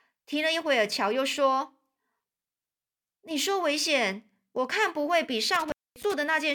停了一会儿，乔又说：“你说危险，我看不会比上的那件